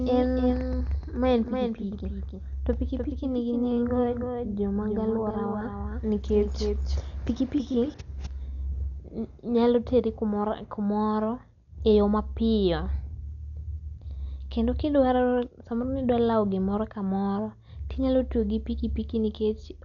en ,mae en pikipiki to pikipiki nigi nengo e jomago aluorawa nikech pikipiki nyalo teri kumo, kumoro e yoo mapiyo kendi kidwaro samoro nidwa lao gimoro kamoro tinyalo tiyo gi pikipiki nikech